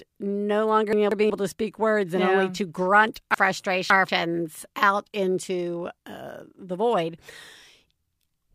no longer being able to speak words and yeah. only to grunt our frustrations out into uh, the void.